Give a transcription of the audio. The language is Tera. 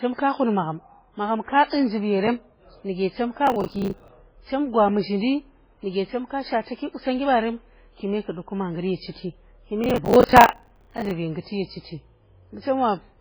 magham ka qun njib yerem nuge chem ka gwaki chem gwa mizhindi nuge chemka shwataki qusonnggi baarem kime kudu ku mangut ye chiti, kime bota a nje ve nguti ye chiti, mbu chem wa